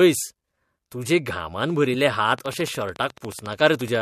आवयस. तुजें घामान भरिल्ले हात अशे शर्टाक पुसनाका रे तुज्या.